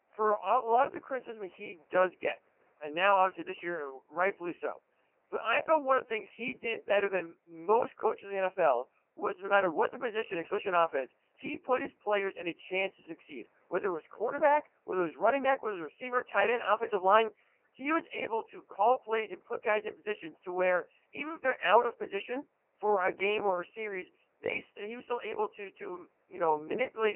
for a lot of the criticism he does get, and now obviously this year, rightfully so. But I thought one of the things he did better than most coaches in the NFL was no matter what the position, especially in offense, he put his players in a chance to succeed. Whether it was quarterback, whether it was running back, whether it was receiver, tight end, offensive line, he was able to call plays and put guys in positions to where even if they're out of position, for a game or a series, they st- he was still able to to you know manipulate